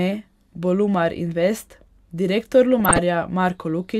bo Lumar Invest, direktor Lumarja Marko Lukić